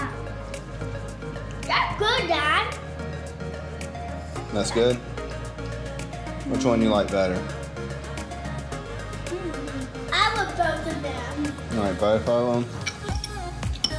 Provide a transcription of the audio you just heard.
That's good, Dad. That's good? Which one you like better? Mm-hmm. I love both of them. Alright, both of them?